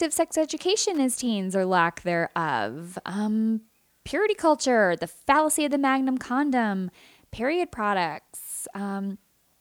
sex education as teens or lack thereof, um, purity culture, the fallacy of the magnum condom, period products. Um,